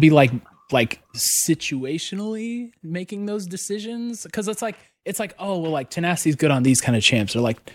be like like situationally making those decisions because it's like it's like oh well like tenacity's good on these kind of champs or like